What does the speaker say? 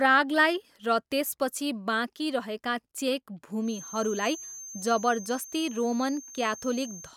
प्रागलाई र त्यसपछि बाँकी रहेका चेक भूमिहरूलाई जबरजस्ती रोमन क्याथोलिक